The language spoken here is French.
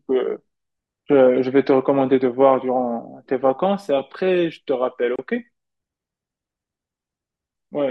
que je, je vais te recommander de voir durant tes vacances et après je te rappelle, OK? Ouais,